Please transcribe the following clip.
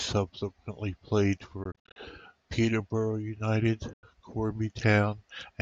subsequently played for Peterborough United, Corby Town